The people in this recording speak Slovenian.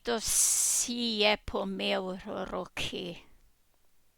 si je pomel roke.